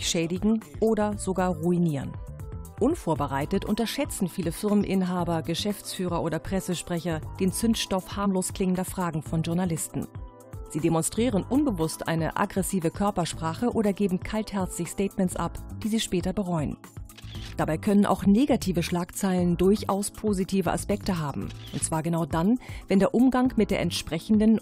schädigen oder sogar ruinieren. Unvorbereitet unterschätzen viele Firmeninhaber, Geschäftsführer oder Pressesprecher den Zündstoff harmlos klingender Fragen von Journalisten. Sie demonstrieren unbewusst eine aggressive Körpersprache oder geben kaltherzig Statements ab, die sie später bereuen. Dabei können auch negative Schlagzeilen durchaus positive Aspekte haben. Und zwar genau dann, wenn der Umgang mit der entsprechenden